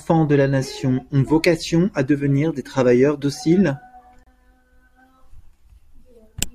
enfants de la nation ont vocation à devenir des travailleurs dociles ?